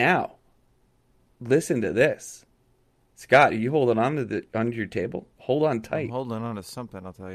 now. Listen to this, Scott. Are you holding on to the under your table? Hold on tight. I'm holding on to something. I'll tell